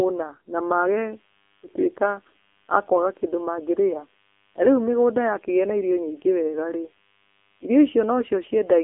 kũhuna na maage gũtuĩka a kwaga kĩndũ mangĩrĩa. Ta rĩu mĩgunda yakĩgĩa na irio nyingĩ wega-rĩ, irio icio nocio ciendagio,